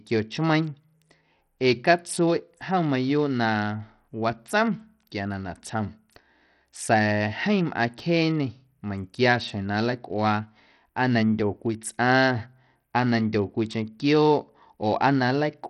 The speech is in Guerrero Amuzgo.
ñequio chmeiiⁿ ee catsueꞌ jom mayuuꞌ na watsom quia na natsjom sa̱a̱ jeeⁿ mꞌaⁿcjeeñe meiⁿnquia xjeⁿ na nleicꞌuaa aa na ndyo cwii tsꞌaⁿ aa na ndyo cwiicheⁿ quiooꞌ oo aa na